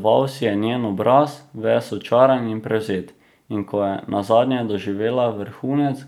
si je njen obraz, ves očaran in prevzet, in ko je nazadnje doživela vrhunec,